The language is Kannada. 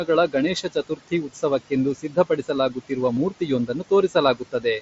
ದಿನಗಳ ಗಣೇಶ ಚತುರ್ಥಿ ಉತ್ಸವಕ್ಕೆಂದು ಸಿದ್ಧಪಡಿಸಲಾಗುತ್ತಿರುವ ಮೂರ್ತಿಯೊಂದನ್ನು ತೋರಿಸಲಾಗುತ್ತದೆ.